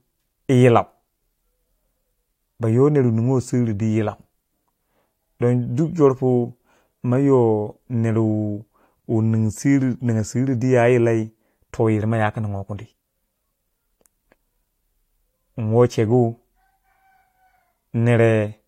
yi yilau ba yo nere wu nindu siri du yilau don duk jor pu ma yo ner wu nin siri di ya yilai toh yirma yaku ninguwai kuni nwo chegu nere